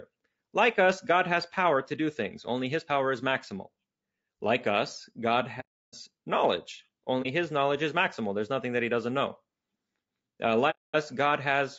Like us, God has power to do things, only his power is maximal. Like us, God has knowledge, only his knowledge is maximal. There's nothing that he doesn't know. Uh, like us, God has